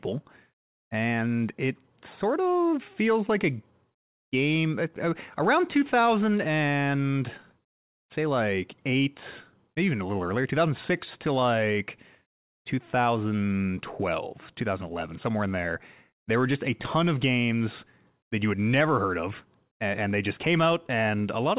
people, and it sort of feels like a game uh, uh around 2000 and say like eight, maybe even a little earlier, 2006 to like 2012, 2011, somewhere in there. There were just a ton of games that you had never heard of, and, and they just came out, and a lot